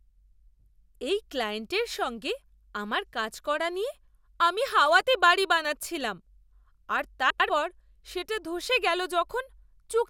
এই ক্লায়েন্টের সঙ্গে আমার কাজ করা নিয়ে আমি হাওয়াতে বাড়ি বানাচ্ছিলাম আর তারপর সেটা ধসে গেল যখন চুক্তি